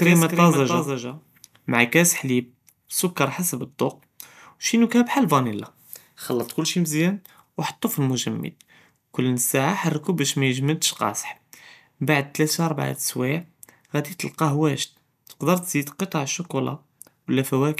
כאס קרימה טאז׳ה מע כאס חֻליב סוכר חסב אד־דוק ושי נַקְה בְּחַל אלפַנִילָה, חְלַט כלשי מזְיַאן וְחַטּוּ פלאמגְמַד, כל נֶס סַעָה חרְכּוּ בש מייגְמַדש קַאסֶח, בְּעַד תְלָת אוּ אַרְבַע סַוָאע יַעְדִי תְלְקָה וָאגֶ׳ד, תְקְדַר תְזִיד קְטַע שׁוֹקוֹלָה וְלָא פְוַאקְה